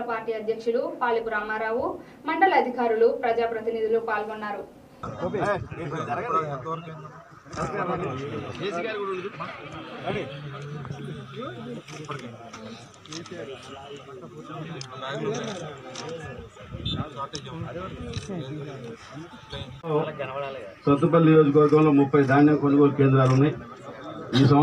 party అధ్యక్షులు పాలిపు రామారావు మండల అధికారులు ప్రజాప్రతినిధులు పాల్గొన్నారు సొంతపల్లి నియోజకవర్గంలో ముప్పై ధాన్యం కొనుగోలు కేంద్రాలు ఉన్నాయి ఈ